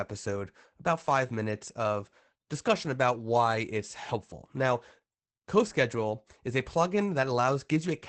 episode, about five minutes of discussion about why it's helpful. Now, CoSchedule is a plugin that allows gives you a